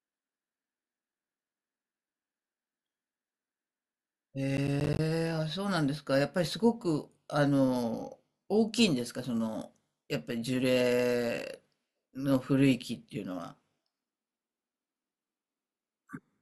ええ、あ、そうなんですか。やっぱりすごく、あの、大きいんですか、その、やっぱり樹齢の古い木っていうのは。